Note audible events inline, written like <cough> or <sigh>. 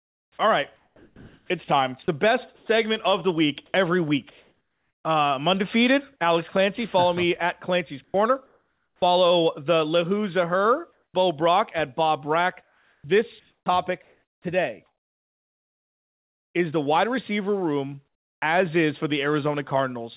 All right, it's time. It's the best segment of the week every week. Uh, I'm undefeated. Alex Clancy. Follow me <laughs> at Clancy's Corner. Follow the Lehuza Her, Bo Brock at Bob Rack. This topic today is the wide receiver room, as is for the Arizona Cardinals,